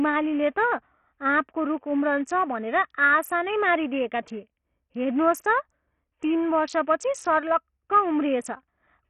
मालीले त आँपको रूख उम्रन्छ भनेर आशा नै मारिदिएका थिए। हेर्नुहोस् त, तिन वर्षपछि सर्लक्क उम्रिएछ।